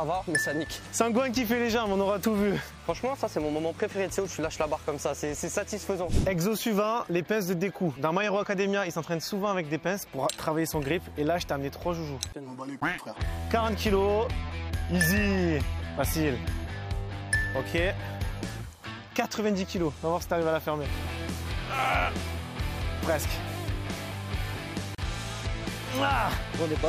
va, mais ça nique. Sangouin qui fait les jambes, on aura tout vu. Franchement, ça, c'est mon moment préféré, tu sais, où tu lâches la barre comme ça. C'est satisfaisant. Exo suivant, les pinces de décou. Dans My Hero Academia, il s'entraîne souvent avec des pinces pour travailler son grip. Et là, je t'ai amené trois joujoux. frère. 40 kilos. Easy. Facile. Ok. 90 kg. On va voir si tu arrives à la fermer. Presque. Ah. on est pas